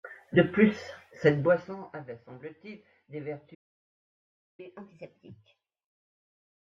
De plus, cette boisson avait semble-t-il des vertus antiseptiques.